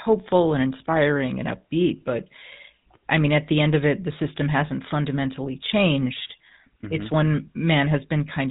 hopeful and inspiring and upbeat. But I mean, at the end of it, the system hasn't fundamentally changed. Mm-hmm. It's one man has been kind